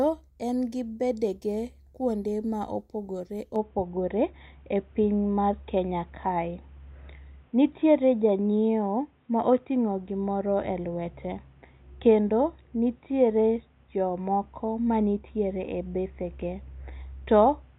en gi bedege kuonde maopogore opogore e piny mar Kenya kae. Nitiere janyieo maoting'o gimoro e lwete, kendo nitiere jomoko manitiere e bedhege. To